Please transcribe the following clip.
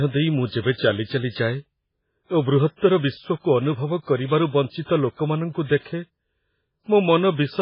ଦେଇ ମୁଁ ଯେବେ ଚାଲି ଚାଲି ଯାଏ ଓ ବୃହତ୍ତର ବିଶ୍ଵକୁ ଅନୁଭବ କରିବାରୁ ବଞ୍ଚିତ ଲୋକମାନଙ୍କୁ ଦେଖେ, ମୋ ମନ